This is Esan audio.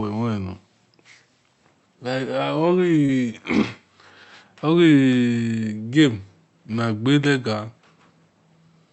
awegegame nagerega